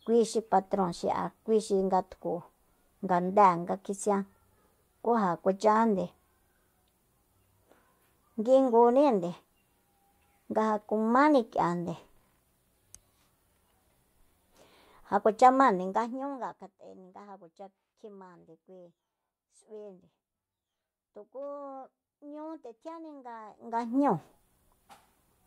kui xi patróon xi'a kui xi ngatku ngandée nga kisián ku ja kuachajande ki ngúnínde nga ja kumáni kíande ja kuacha máande nga jñúunga kjat'e nga ja kuacha kjimande kui s'uinde tukú nñú nde tjiánni nga. nga jñúu